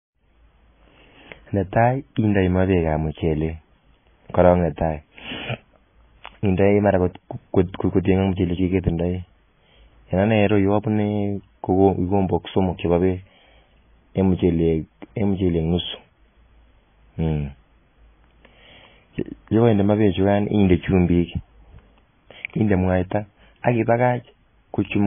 Netai indei ma bek ab muchelek ,koron netai indoi mara kotiyengei ak muchelek chetindoi en Ane en iroyu abune kikombok somok chebo bek en muchelek nusu aknyekainde bek chekan inde chumbik inde mwaita akibakach